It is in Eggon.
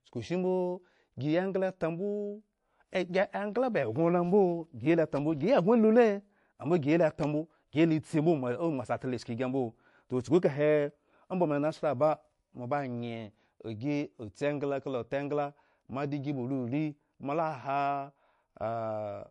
chukushimbo yĩ eyi egla ta mbo agi gi yii eg engla ba egŋo lo ambo gi yii lo eta mbo, agi yii egŋo lule ambo giyii lo eta mbo, toh chuku kahe. omba moanasla aba anye gibinuri moala ha. ah